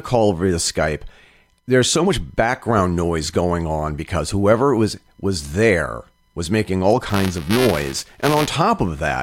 call via Skype. There's so much background noise going on because whoever was was there was making all kinds of noise, and on top of that,